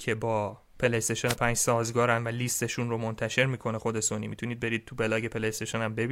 که با پلیستشن 5 سازگارن و لیستشون رو منتشر میکنه خود سونی میتونید برید تو بلاگ پلیستشن هم